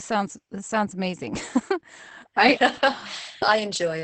sounds this sounds amazing. I I enjoy